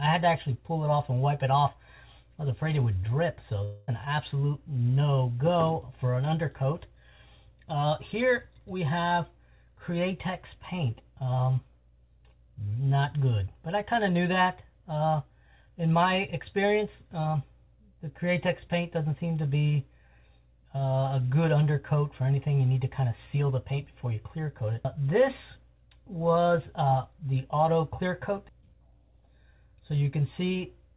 I had to actually pull it off and wipe it off I was afraid it would drip, so an absolute no-go for an undercoat. Uh, here we have Createx paint. Um, not good, but I kind of knew that. Uh, in my experience, uh, the Createx paint doesn't seem to be uh, a good undercoat for anything. You need to kind of seal the paint before you clear coat it. this was uh, the auto clear coat. So you can see